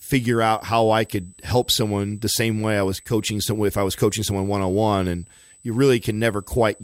figure out how I could help someone the same way I was coaching someone if I was coaching someone one on one, and you really can never quite